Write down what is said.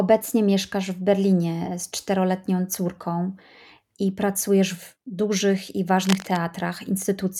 Obecnie mieszkasz w Berlinie z czteroletnią córką i pracujesz w dużych i ważnych teatrach, instytucjach